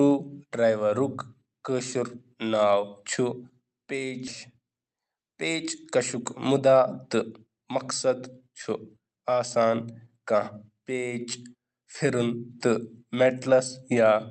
screwdriver کٲشِر نام چھیٚہ پیشکش ایٚحمُک مقصد چھیٚہ اَسان کھاہ پیچھ پھیرُن یوس کُن لکمرٕ یا